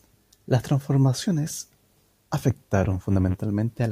Las transformaciones afectaron fundamentalmente a la